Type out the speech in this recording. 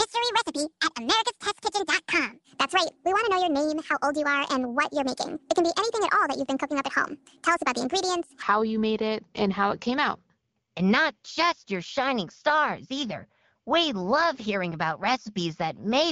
mysteryrecipe at americastestkitchen.com. That's right. We want to know your name, how old you are, and what you're making. It can be anything at all that you've been cooking up at home. Tell us about the ingredients, how you made it, and how it came out. And not just your shining stars either. We love hearing about recipes that maybe